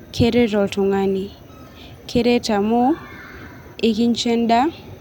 keret oltung'ani keret amu ikincho endaa